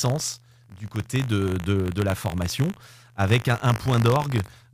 réticence du côté de, la formation, avec un, point d'orgue,